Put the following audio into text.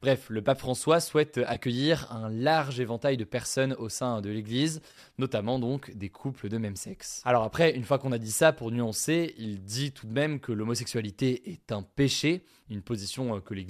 Bref, le pape François souhaite accueillir un large éventail de personnes au sein de l'Église, notamment donc des couples de même sexe. Alors après, une fois qu'on a dit ça, pour nuancer, il dit tout de même que l'homosexualité est un péché, une position que